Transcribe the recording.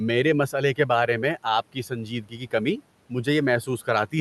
میرے مسئلے کے بارے میں آپ کی سنجیدگی کی کمی مجھے یہ محسوس کراتی